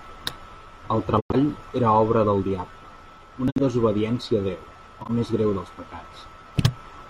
El treball era obra del diable: una desobediència a Déu, el més greu dels pecats.